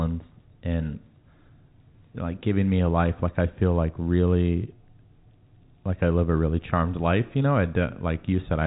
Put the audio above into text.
and and like giving me a life like i feel like really like i live a really charmed life you know i do, like you said